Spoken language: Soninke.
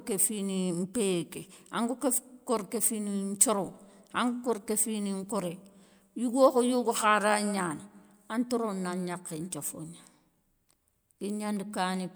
ori kéfini nkoré. Yougo yogo kha ray gnana an toro na gnakhé nthofo gna, ké gnada kani